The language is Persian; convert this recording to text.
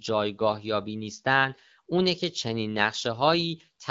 جایگاه یابی نیستند اونه که چنین نقشه هایی